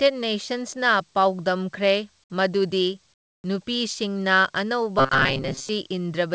ꯅꯦꯁꯟꯁꯅ ꯄꯥꯎꯗꯝꯈ꯭ꯔꯦ ꯃꯗꯨꯗꯤ ꯅꯨꯄꯤꯁꯤꯡꯅ ꯑꯅꯧꯕ ꯑꯥꯢꯟ ꯑꯁꯤ ꯏꯟꯗ꯭ꯔꯕꯗꯤ